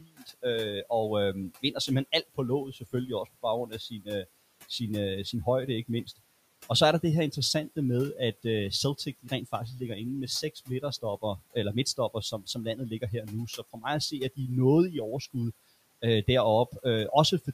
fint, øh, og øh, vinder simpelthen alt på låget, selvfølgelig også på baggrund af sin, øh, sin, øh, sin højde, ikke mindst. Og så er der det her interessante med, at øh, Celtic de rent faktisk ligger inde med seks midterstopper, eller midtstopper, som, som landet ligger her nu. Så for mig at se, at de er noget i overskud øh, deroppe. Øh, også